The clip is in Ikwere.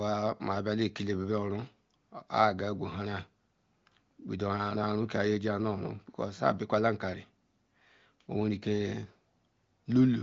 don ijiri roaron n aga a ya bikwe a iron aron nu akila sobola